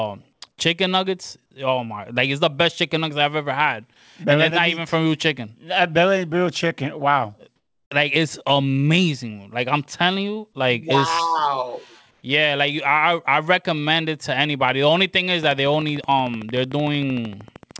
chicken nuggets. Oh my! Like it's the best chicken nuggets I've ever had, and that's not even from real chicken. That uh, Belly real chicken. Wow. Like it's amazing. Like I'm telling you, like wow. it's yeah, like I I recommend it to anybody. The only thing is that they only um they're doing